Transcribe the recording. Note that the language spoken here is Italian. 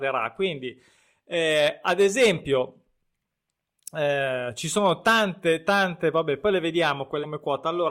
guarderà. Quindi, eh, ad esempio, eh, ci sono tante, tante, vabbè, poi le vediamo quelle come quota. Allora,